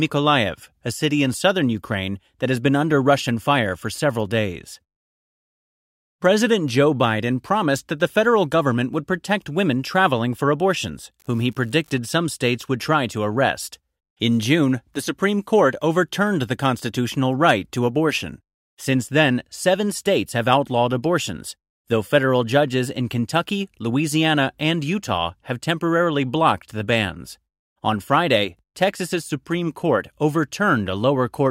Mykolaiv, a city in southern Ukraine that has been under Russian fire for several days. President Joe Biden promised that the federal government would protect women traveling for abortions, whom he predicted some states would try to arrest. In June, the Supreme Court overturned the constitutional right to abortion. Since then, seven states have outlawed abortions, though federal judges in Kentucky, Louisiana, and Utah have temporarily blocked the bans. On Friday, Texas's Supreme Court overturned a lower court